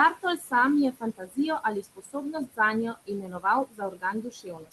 Bartol sam je fantazijo ali sposobnost zanjo imenoval za organ duševnosti.